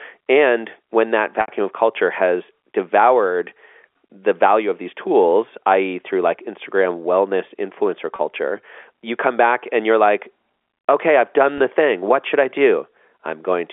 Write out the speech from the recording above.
And when that vacuum of culture has devoured the value of these tools, i.e., through like Instagram wellness influencer culture, you come back and you're like, okay, I've done the thing. What should I do? I'm going